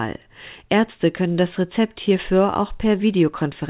Ärzte können das Rezept hierfür auch per Videokonferenz